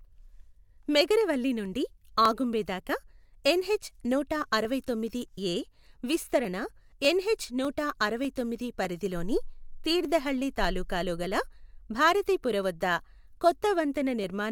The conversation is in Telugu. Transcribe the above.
మెగరవళ్లి నుండి ఆగుంబె దాకా ఎన్హెచ్ నూట అరవైతొమ్మిది ఎ విస్తరణ ఎన్హెచ్ నూట అరవైతొమ్మిది పరిధి లోని తీర్థహళ్లి తాలూకాలో గల భారతీపుర వద్ద కొత్త వంతెన నిర్మాణం